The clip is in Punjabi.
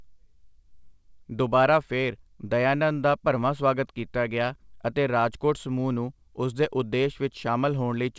ਦੁਬਾਰਾ ਫਿਰ, ਦਯਾਨੰਦ ਦਾ ਭਰਵਾਂ ਸਵਾਗਤ ਕੀਤਾ ਗਿਆ ਅਤੇ ਰਾਜਕੋਟ ਸਮੂਹ ਨੂੰ ਉਸ ਦੇ ਉਦੇਸ਼ ਵਿੱਚ ਸ਼ਾਮਲ ਹੋਣ ਲਈ